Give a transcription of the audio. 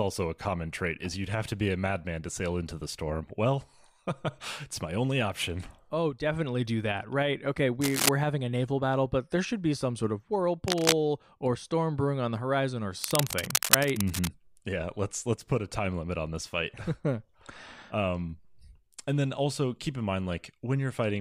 also a common trait is you'd have to be a madman to sail into the storm well it's my only option oh definitely do that right okay we, we're having a naval battle but there should be some sort of whirlpool or storm brewing on the horizon or something right mm-hmm. Yeah, let's let's put a time limit on this fight. um, and then also keep in mind like when you're fighting